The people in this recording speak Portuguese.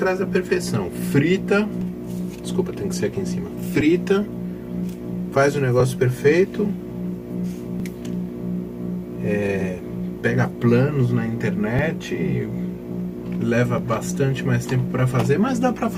atrás da perfeição. Frita. Desculpa, tem que ser aqui em cima. Frita faz o negócio perfeito, é, pega planos na internet, leva bastante mais tempo para fazer, mas dá para